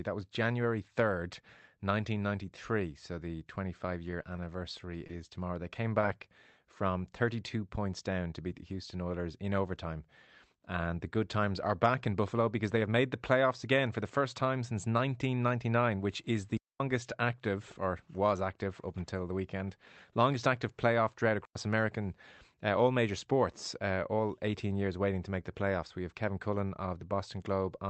That was January 3rd, 1993. So the 25 year anniversary is tomorrow. They came back from 32 points down to beat the Houston Oilers in overtime. And the good times are back in Buffalo because they have made the playoffs again for the first time since 1999, which is the longest active, or was active up until the weekend, longest active playoff drought across American. Uh, all major sports, uh, all 18 years waiting to make the playoffs. We have Kevin Cullen of the Boston Globe